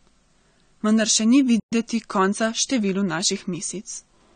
Vendar še ni videti konca številu naših misic.